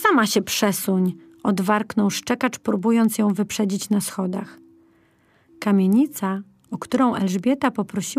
Sama się przesuń! odwarknął szczekacz, próbując ją wyprzedzić na schodach. Kamienica, o którą Elżbieta poprosiła